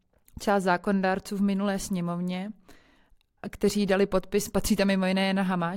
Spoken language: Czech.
část zákondárců v minulé sněmovně, kteří dali podpis, patří tam mimo jiné na Hamáček,